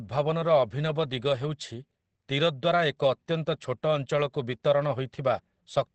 ଉଦ୍ଭାବନର ଅଭିନବ ଦିଗ ହେଉଛି ତୀର ଦ୍ୱାରା ଏକ ଅତ୍ୟନ୍ତ ଛୋଟ ଅଞ୍ଚଳକୁ ବିତରଣ ହୋଇଥିବା